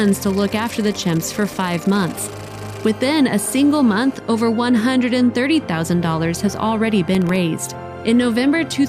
to look after the chimps for five months. Within a single month, over $130,000 has already been raised. In November